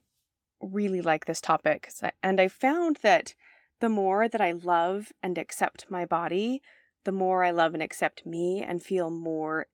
really like this topic, and I found that the more that I love and accept my body, the more I love and accept me and feel more